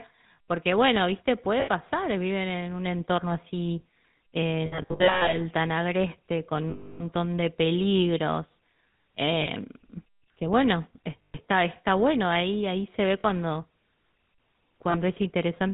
porque bueno, viste, puede pasar, viven en un entorno así eh, natural, tan agreste, con montón de peligros. Eh, que bueno, es- está, está bueno, ahí, ahí se ve cuando, cuando es interesante